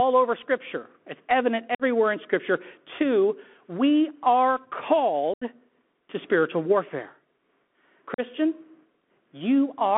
all over Scripture, it's evident everywhere in Scripture. Two, we are called to spiritual warfare. Christian, you are